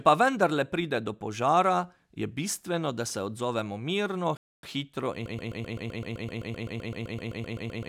pa vendarle pride do požara, je bistveno, da se odzovemo mirno, hitro in